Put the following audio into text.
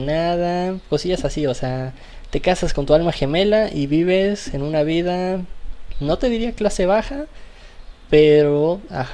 nada, cosillas así, o sea, te casas con tu alma gemela y vives en una vida, no te diría clase baja, pero, ajá,